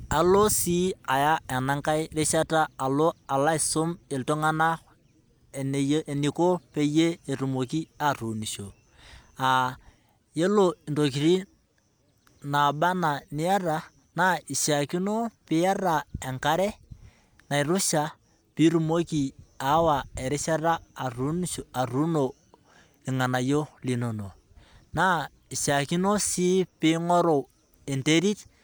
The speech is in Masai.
Alo si aya enankae rishata alo alo aisum iltungana eneiko peyie etumoki atuunisho, yiolo tokitin naaba anaa niata naa, keishaakino niata enkare naitosha pee itumoki aawa erishata atuunisho atuuno ilnganayio linono. Naa ishaakino si ningoru enterit